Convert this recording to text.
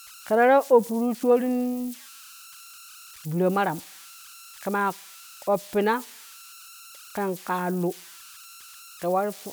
ketara upporu shoorin biro marauke maa uppina, ken ƙaallu ken waru